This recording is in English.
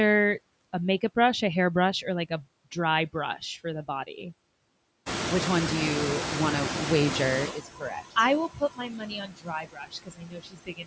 either a makeup brush, a hairbrush, or like a dry brush for the body. Which one do you want to wager is correct? I will put my money on dry brush because I know she's big